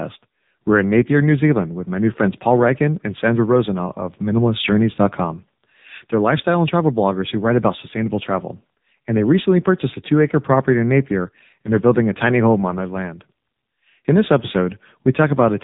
We're in Napier, New Zealand with my new friends Paul Reichen and Sandra Rosenau of MinimalistJourneys.com. They're lifestyle and travel bloggers who write about sustainable travel. And they recently purchased a two acre property in Napier and are building a tiny home on their land. In this episode, we talk about